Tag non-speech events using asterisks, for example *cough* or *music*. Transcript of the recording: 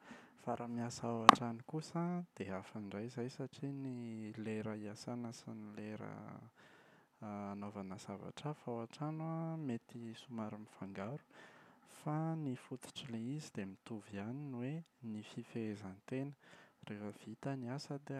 fa raha miasa ao an-trano *noise* kosa an dia hafa indray izay satria ny lera hiasana sy ny lera *hesitation* hanaovana zavatra hafa ao an-trano mety somary mifangaro fa *hesitation* ny fototr’ilay izy dia mitovy ihany hoe: ny fifehezan-tena. Rehefa vita ny asa dia